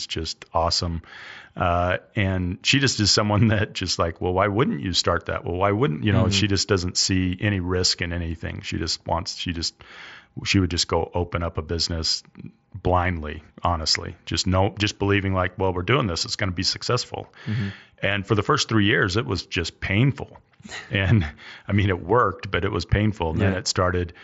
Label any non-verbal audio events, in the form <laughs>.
just awesome, uh, and she just is someone <laughs> that just like, well, why wouldn't you start that? Well, why wouldn't you know? Mm-hmm. She just doesn't see any risk in anything. She just wants. She just she would just go open up a business blindly, honestly, just no, just believing like, well, we're doing this. It's going to be successful. Mm-hmm and for the first three years, it was just painful. And I mean, it worked, but it was painful. And yeah. then it started